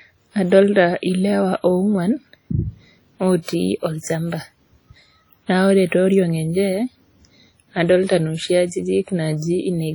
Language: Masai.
adolta ilewa ong'uan otii olchamba naa ore teoriong enye adolta inoshi ajijik naaji ine